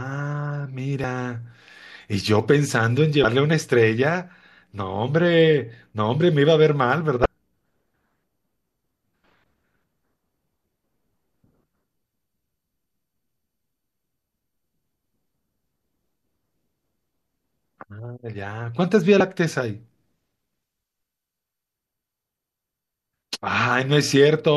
Ah, mira. Y yo pensando en llevarle una estrella, no hombre, no hombre, me iba a ver mal, ¿verdad? Ya, ¿cuántas vías lácteas hay? Ay, no es